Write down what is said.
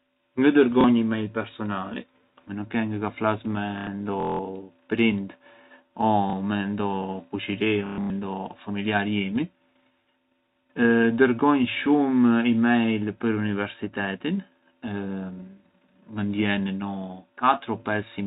Ngë dërgonj e-mail personali, a meno che ngë flas me ndo prindër, o me ndo kushiri o me ndo familjarë jimi, dërgonj shumë për universitetin, mënd jenë no katër o pesë